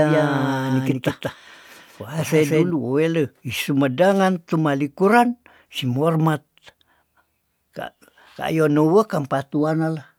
wia nikita wahse dulu wele isemedangan tumalikuran simormat ka- kayo nowek kampato wanala,